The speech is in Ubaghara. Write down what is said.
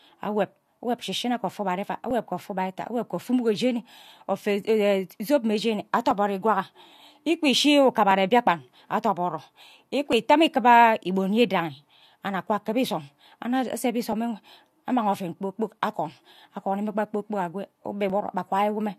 awob awob shishina kor ofe ugbara ivai awob ke ofe ugbara itad awob nge ofe ihgbara umugo jeni ofe zob mme jeni adiboro ikwa ghe ishi ukabara mbiakpan adoboro iku ita amme ikiba igbo nwi idangi anno akwa akibi izem azeb izem mme enwe amma oven kpor kpok agon ugoni mme gba kpor kpok akwe igba igburu abhe akwai wo mme